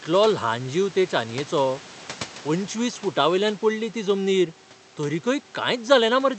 इतलो ल्हान जीव ते चानयेचो. पंचवीस फूटांवयल्यान पडली ती जमनीर. तरीकय कांयच जालेंना मरे